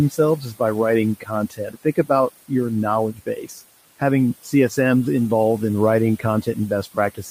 themselves is by writing content. Think about your knowledge base. Having CSMs involved in writing content and best practices is